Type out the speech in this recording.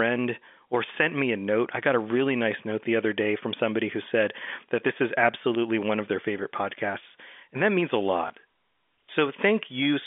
friend or sent me a note. I got a really nice note the other day from somebody who said that this is absolutely one of their favorite podcasts. And that means a lot. So thank you